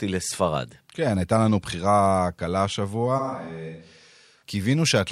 לספרד. כן, הייתה לנו בחירה קלה השבוע. אה, קיווינו